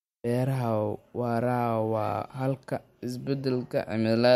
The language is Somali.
Beeraha waara waa xalka isbedelka cimilada.